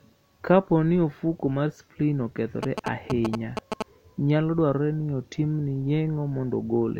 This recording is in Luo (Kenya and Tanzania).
Kapo ni ofuko mar spleen okethore ahinya, nyalo dwarore ni otimni yeng'o mondo ogole.